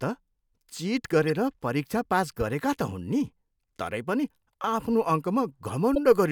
त चिट गरेर परीक्षा पास गरेका त हुन् नि, तरै पनि आफ्नो अङ्कमा घमण्ड